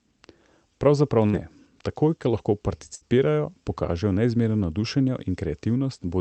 Pravzaprav ne, takoj ko lahko participirajo, pokažejo neizmerno navdušenje in kreativnost,